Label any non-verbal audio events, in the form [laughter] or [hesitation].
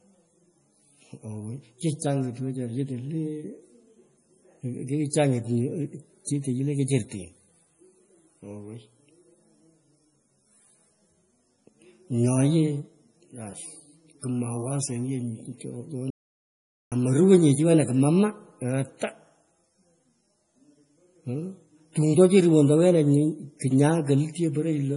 Gwos kichang it wechara chete kithanglit nyo. Chete le [hesitation] le kichirtin, owai nyo yee, oos, kumawason yer nyo age tupcho ngo lomowweny chana ch. wen kumaa tungte, chi tuwento. wena hinyae kolrt chi pere le yuwento.